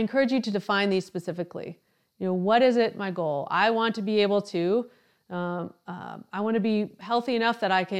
encourage you to define these specifically you know what is it my goal i want to be able to um, uh, i want to be healthy enough that i